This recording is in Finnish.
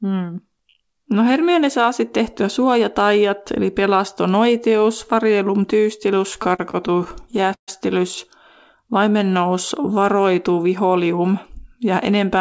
Mm. No Hermione saa sitten tehtyä suojataijat, eli pelastonoiteus, varjelum, tyystilus, karkotu jästilys, vaimennous, varoitu, viholium. Ja enempään